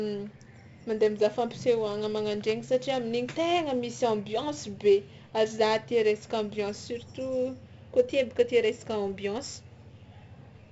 mandeha mizaha fampisehoàgna manan-dregny amin'iny tegna misy ambiance be ary za tia resaka ambiance surtout côtier bôka tia resaka ambiance.